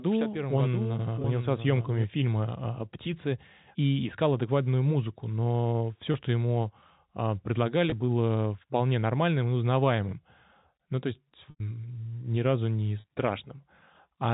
В 1961 году он э, занялся съемками фильма «Птицы» и искал адекватную музыку, но все, что ему а, предлагали, было вполне нормальным и узнаваемым. Ну, то есть ни разу не страшным. А